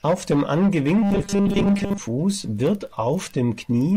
Auf dem angewinkelten linken Fuß wird auf dem Knie